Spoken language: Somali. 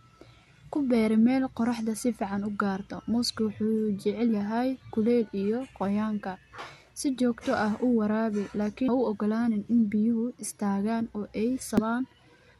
kubeer meel qorax qabto si joogta ah uwarabiyo